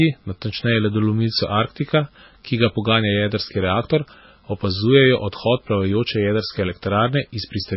natančneje ledolomilcu Arktika, ki ga poganja jedrski reaktor, opazujejo odhod plavajoče jedrske elektrarne iz